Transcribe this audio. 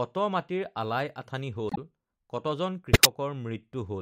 কত মাটীৰ আলাই আথানি হল, কতজন কৃষকৰ মৃত্যু হল!